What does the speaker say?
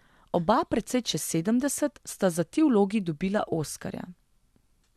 Oba precej čez sedemdeset sta za ti vlogi dobila oskarja.